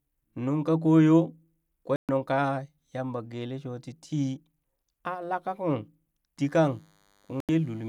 nung ka ko yo, kwen nungka yamba geelee shoo ti tii aa lakakung ditkang kung yee lulmii